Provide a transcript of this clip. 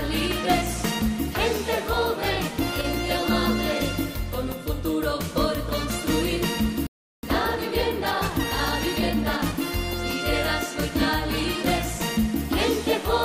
gente